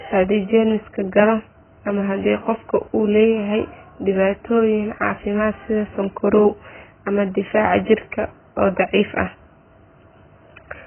haddii jeermis galo, ama haddii qofku uu leeyahay dhibaatooyin caafimaad sida sonkorow ama difaac jirka oo daciif ah.